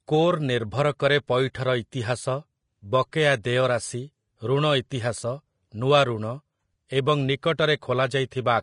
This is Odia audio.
ସ୍କୋର ନିର୍ଭର କରେ ପଇଠର ଇତିହାସ, ବକେୟା ଦେୟ ରାଶି, ଋଣ ଇତିହାସ, ନୂଆ ଋଣ ଏବଂ ନିକଟରେ ଖୋଲାଯାଇଥିବା